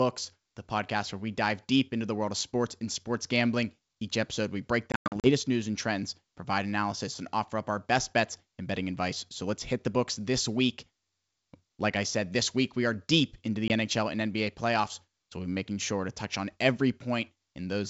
Books, the podcast where we dive deep into the world of sports and sports gambling. Each episode, we break down the latest news and trends, provide analysis, and offer up our best bets and betting advice. So let's hit the books this week. Like I said, this week we are deep into the NHL and NBA playoffs, so we're making sure to touch on every point in those